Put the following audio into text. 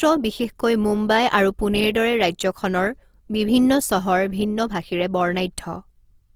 বিশেষকৈ মুম্বাই আৰু পুণেৰ দৰে ৰাজ্যখনৰ বিভিন্ন চহৰ ভিন্ন ভাষীৰে বৰ্ণাঢ্য।